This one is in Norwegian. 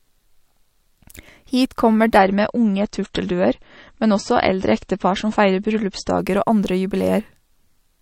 Hit kommer dermed unge turtelduer, men også eldre ektepar som feirer bryllupsdager og andre jubileer.